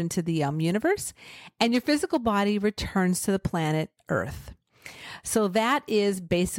into the um, universe, and your physical body returns to the planet Earth. So that is basically